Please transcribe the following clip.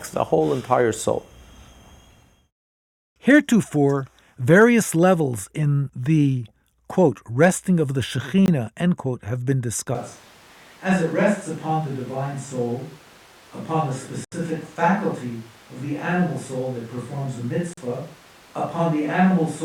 the whole entire soul. Heretofore, various levels in the quote, resting of the Shekhinah, end quote, have been discussed. As it rests upon the divine soul, upon the specific faculty of the animal soul that performs a mitzvah, upon the animal soul